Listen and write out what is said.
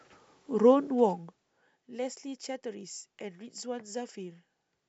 Ron Wong Leslie Charteris and Ridzwan Dzafir